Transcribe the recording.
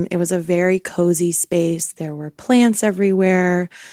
it was a very cozy space. There were plants everywhere,